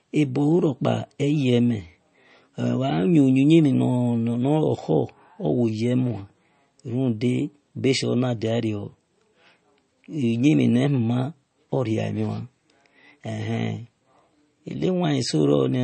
ebolurikpa eyemhe ogha yi uyimhi nor olokho emhon wo ye-muo runde uyin-mhin ne yuma oria mhiua ehel enewae eso roni